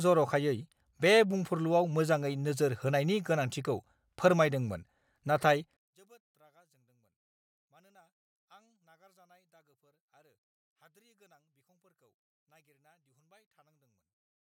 जर'खायै बे बुंफुरलुआव मोजाङै नोजोर होनायनि गोनांथिखौ फोरमायदोंमोन नाथाय जोबोद रागा जोंदोंमोन, मानोना आं नागारजानाय दागोफोर आरो हाद्रि गोनां बिखंफोरखौ नागिरना दिहुनबाय थानांदोंमोन।